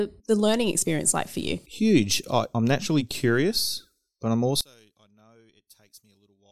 the learning experience like for you? Huge. I, I'm naturally curious, but I'm also, I know it takes me a little